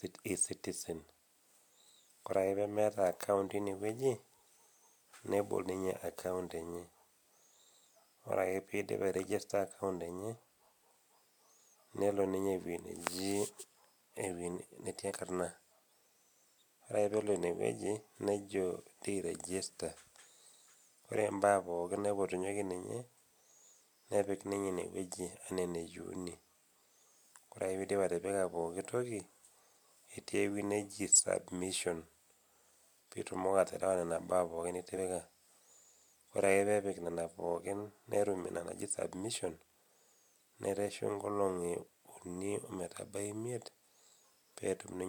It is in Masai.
eCitizen, ore ake pee meata akaount teinewueji, nebol ninye akaount enye, ore ake pee eidip airegista akaount enye, nelo ninye ewueji naji, ewueji natii enkarna. Ore ake pee elo ine wueji nojo inchoiregista, ore imbaa pooki naipotunyeki ninye, nepik ninye ine wueji anaa eneyouni ore ake pee eidip atipika pooki toki , etii ewueji naji submission, pee itumoki atipika Nena baa pooki nitipika, ore ake pee epik Nena pooki netum Ina najoi submission nereshu inoolong'i uni ometabaiki imiet pee etum taa ninye